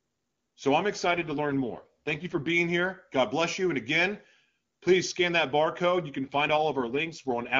So I'm excited to learn more. Thank you for being here. God bless you. And again, please scan that barcode. You can find all of our links. We're on